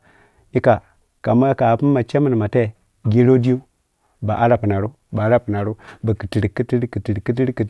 yika kopin ma che mimate geruwei diyou ba ara fanadu ba ara fannadu bukirkirkirkirkir